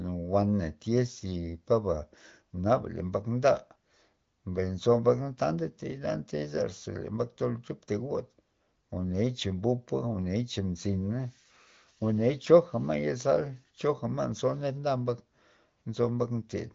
wana tyez zi paba naba le mbak nda mbay nzo mbay tana tyz le mbak tolo tyopte god goney cha mbupa goney cha mzina goney choj ma' nzo ned nda ma' tzo ma' nted